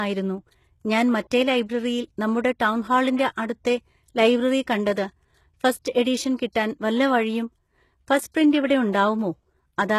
ആയിരുന്നു ഞാൻ മറ്റേ ലൈബ്രറിയിൽ നമ്മുടെ ടൗൺ ഹാളിൻ്റെ അവിടുത്തെ ലൈബ്രറി കണ്ടത് ഫസ്റ്റ് എഡിഷൻ കിട്ടാൻ വല്ല വഴിയും ഫസ്റ്റ് പ്രിന്റിവിടെയുണ്ടാവുമോ